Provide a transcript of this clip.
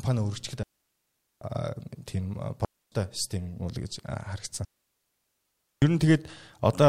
компани өргөчгд тийм боломжтой систем үл гэж харагдсан. Ер нь тэгээд одоо